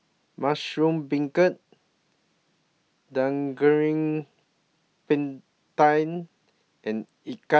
Mushroom Beancurd Daging Penyet and